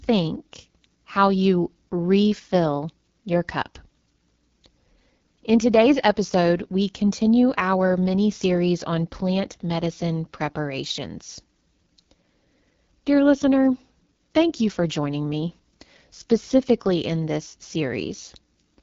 rethink how you refill your cup. In today's episode, we continue our mini series on plant medicine preparations. Dear listener, Thank you for joining me, specifically in this series.